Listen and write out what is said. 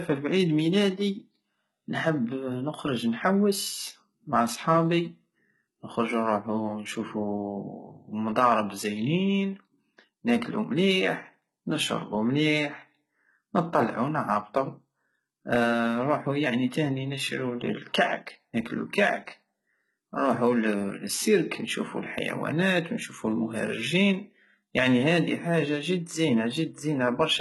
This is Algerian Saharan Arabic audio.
بعيد ميلادي نحب نخرج نحوس مع صحابي نخرجو نروحو نشوف مدارب زينين ناكلو مليح نشربو مليح نطلعو نهبطو نروحو يعني تاني نشرو الكعك ناكلو الكعك نروحو لسيرك نشوفو الحيوانات نشوفو المهرجين نويس يعني هادي حاجة جيد زينة جيد زينة برشة